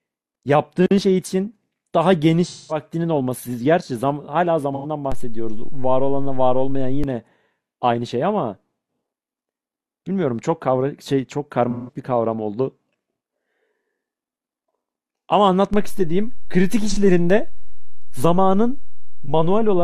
yaptığın şey için daha geniş vaktinin olması. Gerçi zam- hala zamandan bahsediyoruz. Var olanla var olmayan yine aynı şey ama bilmiyorum çok kavra şey çok karmaşık bir kavram oldu. Ama anlatmak istediğim kritik işlerinde zamanın manuel